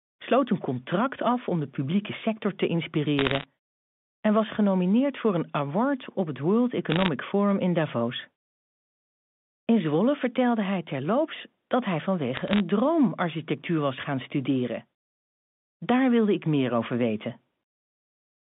sloot een contract af om de publieke sector te inspireren en was genomineerd voor een award op het World Economic Forum in Davos. In Zwolle vertelde hij terloops dat hij vanwege een droomarchitectuur was gaan studeren. Daar wilde ik meer over weten.